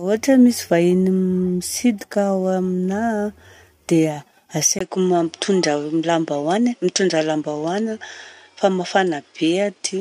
ohatra misy vahiny mitsidika ao aminaha, dia asaiko mitondra lambahoany, mitondra lambahoany fa mafana be aty.